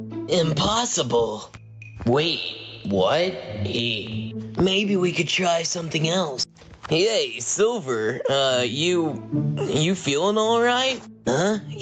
Impossible. Wait, what? He. Maybe we could try something else. Hey, Silver, uh, you. You feeling alright? Huh?